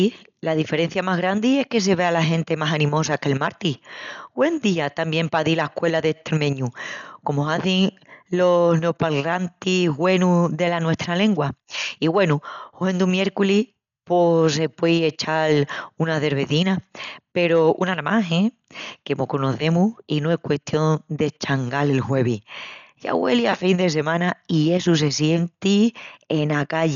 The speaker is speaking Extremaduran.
La diferencia más grandi es que se ve la genti más animosa qu'el martis. Güen día tamién pa dil a escuela d'estremeñu, comu hazin los neopalrantis güenus dela nuestraa lengua. I güenu, huendu miérculis, pos se puei echal una cervezina, peru una namás, e? Que mos conocemus i no es custión d'eschangal el juevis. Ya güeli a fin de semana i essu se sienti ena calli.